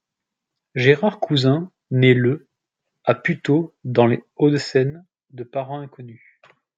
Gérard Cousin naît le à Puteaux dans les Hauts-de-Seine de parents inconnus.